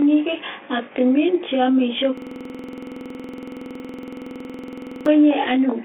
ab tumin cheyamishe koyee anyun ko